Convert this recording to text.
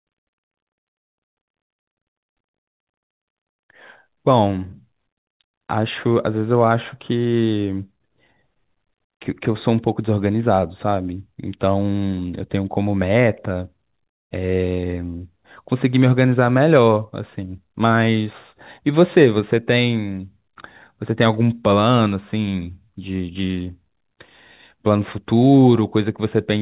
Bom, acho, às vezes eu acho que, que, que eu sou um pouco desorganizado, sabe? Então, eu tenho como meta eh, conseguir me organizar melhor, assim. Mas e você? Você tem você tem algum plano, assim, de, de plano futuro, coisa que você pen-